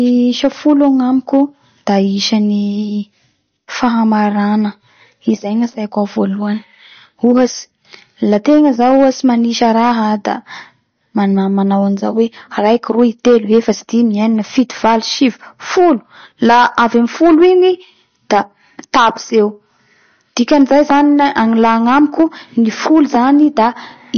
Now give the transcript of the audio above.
isa folo agnamiko da isan'ny fahamarana. Izay no antsaiko ao voalohany. Ohatsy, ny La antegna zao ohatsy manisa raha da manao an'izao hoe: raiky roy, telo, efatry, dimy, enina, fito, valo, sivy, folo. Laha avy amin'ny folo igny da tapitsy eo. Dikan'izay zany gna a- laha agnamiko ny folo zany da